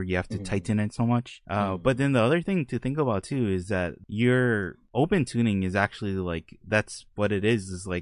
you have to mm-hmm. tighten it so much. Uh, mm-hmm. but then the other thing to think about too is that your open tuning is actually like, that's what it is, is like,